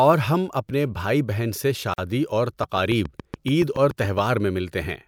اور ہم اپنے بھائی بہن سے شادی اور تقاریب، عید اور تہوار میں مِلتے ہیں۔